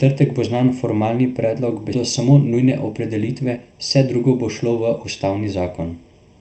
četrtek bo znan formalni predlog bodo samo nujne opredelitve, vse drugo bo šlo v ustavni zakon.